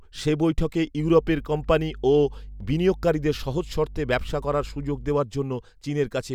সে বৈঠকে ইউরোপের কোম্পানি ও বিনিয়োগকারীদের সহজ শর্তে ব্যবসার করার সুযোগ দেওয়ার জন্য চীনের কাছে